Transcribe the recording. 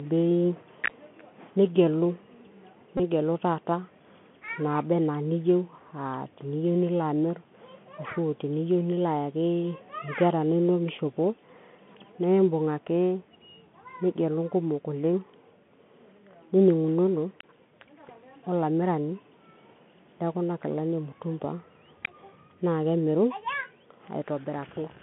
bei nigelu, nigelu taata naaba enaa niyieu uh, teniyieu nilo amirr ashu teniyieu nilo ayaki inkera inonok mishopo naa imbung ake nigelu inkumok oleng nining'unono olamirani lekuna kilani emutumba naa kemiru aitobiraki.